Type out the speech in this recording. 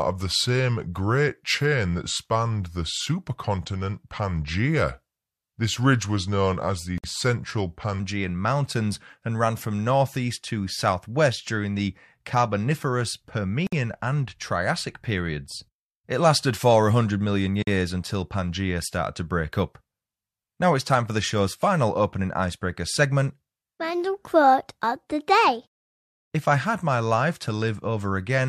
of the same great chain that spanned the supercontinent Pangaea. This ridge was known as the Central Pangean Mountains and ran from northeast to southwest during the Carboniferous, Permian, and Triassic periods. It lasted for 100 million years until Pangaea started to break up. Now it's time for the show's final opening icebreaker segment Random Quote of the Day. If I had my life to live over again,